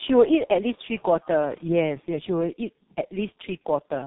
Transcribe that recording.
she will eat at least three quarter yes she will eat at least three quarter